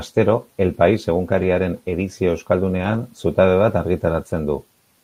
Astero El Pais egunkariaren edizio euskaldunean zutabe bat argitaratzen du.